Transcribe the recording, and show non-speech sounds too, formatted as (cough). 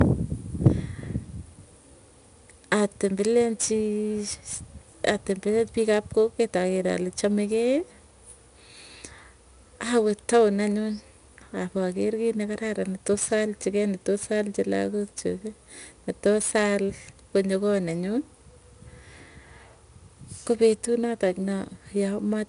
(noise) Atembeleanchi atembeleachi piik ap kokwet aker ale chamekei awee town anyuun apakerr kiit nekararan netos alchikei, netos alchi lagook chuu, netos al konyo koot nenyu kopetut notok na yamatinye